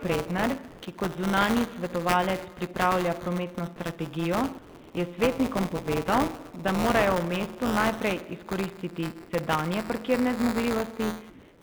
Pretnar, ki kot zunanji svetovalec pripravlja prometno strategijo, je svetnikom povedal, da morajo v mestu najprej izkoristiti sedanje parkirne zmogljivosti,